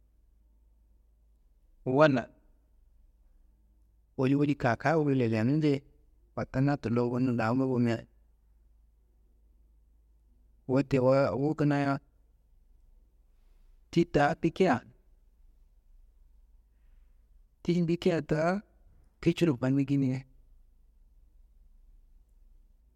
walla woli woli kaka woli lelenu nje. Watta na tullo bunnum damu bimia, wote wuwa wu kina ti ta bikia, ti bikia ta kiciro fannikini,